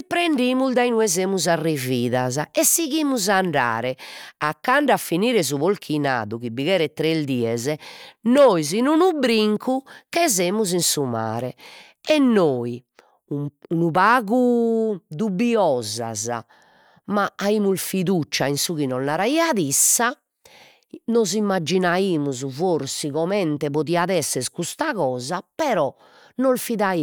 reprendimus dai inue semus arrividas e sighimus a andare, a cando a finire su polchinadu chi bi cheret tres dies, nois in unu brincu che semus in su mare e nois unu pagu dubbiosas, ma aimus fiducia in su chi nos naraiat issa, nos immagginaimus forsi comente podiat esser custa cosa, però nos fidaimus